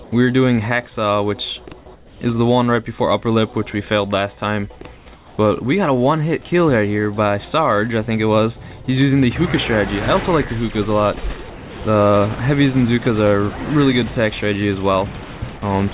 We're doing Hacksaw, which is the one right before Upper Lip, which we failed last time. But we got a one-hit kill right here by Sarge, I think it was. He's using the hookah strategy. I also like the hookahs a lot. The heavies and zookas are really good attack strategy as well. Um,